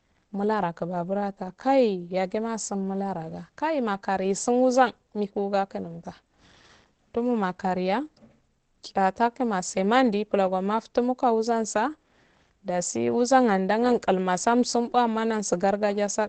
Mulrak babulata kai yagima asum mularaga kai makaniye isun wusan ugakkunga tunu makanya tcha takunmassinandi plagofu mandi mukago wuzansa da ziwuzan aqal aqal masun sun bu manasu gargaja